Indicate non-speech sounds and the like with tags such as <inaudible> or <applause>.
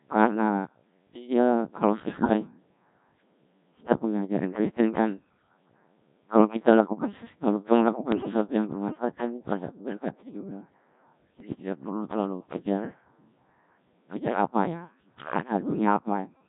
Karena <hesitation> kalau sesuai kita punya ajaran kristen kan kalau kita lakukan sesu- kalau tong lakukan sesuatu yang bermanfaat kan itu ada berkatnya juga, jadi tidak perlu terlalu kejar- kejar <hesitation> harta dunia <unintelligible>